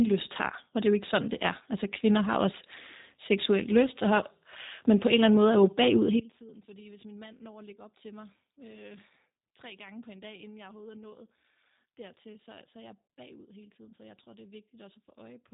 lyst har. Og det er jo ikke sådan, det er. Altså kvinder har også seksuel lyst, og har, men på en eller anden måde er jo bagud hele tiden, fordi hvis min mand når at ligge op til mig øh, tre gange på en dag, inden jeg overhovedet er nået dertil, så, så er jeg bagud hele tiden. Så jeg tror, det er vigtigt også at få øje på,